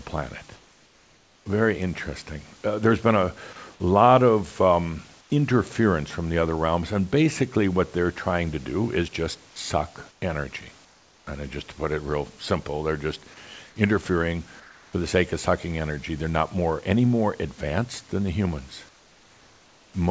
planet. Very interesting. Uh, there's been a lot of um, interference from the other realms, and basically, what they're trying to do is just suck energy. And just to put it real simple, they're just interfering for the sake of sucking energy. They're not more any more advanced than the humans.